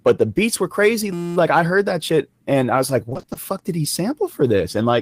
but the beats were crazy. Like I heard that shit, and I was like, "What the fuck did he sample for this?" And like,